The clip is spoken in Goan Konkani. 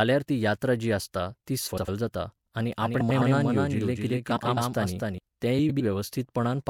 जाल्यार ती यात्रा जी आसता, ती सफल जाता आनी आपणें मनान येवजिल्लें कितें काम आसता न्ही, तेंयबी वेवस्थीतपणान